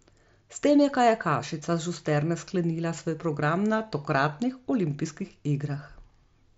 S tem je kajakašica Žusterne sklenila svoj program na tokratnih olimpijskih igrah.